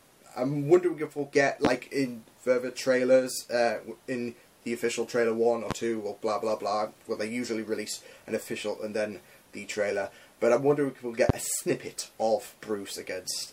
I'm wondering if we'll get, like, in further trailers, uh, in the official trailer one or two or blah blah blah. Well, they usually release an official and then the trailer. But I'm wondering if we'll get a snippet of Bruce against